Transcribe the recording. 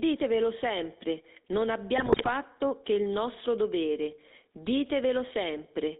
Ditevelo sempre, non abbiamo fatto che il nostro dovere. Ditevelo sempre,